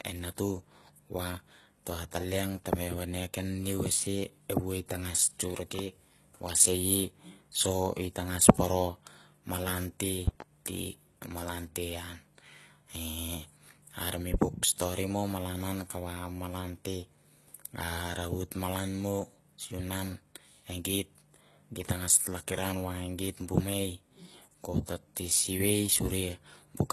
e natu bu va ta leong teme vane niu ese, evoi tangas tsorke va sei so i tangas poro malan tedi malan te ian, 'ee' are mi puk stori mo malan an kava malan te ara oit malan mo, sivunan e geit, geit tangas tlakiran va e geit bu mei, ko te ti suvei suria bu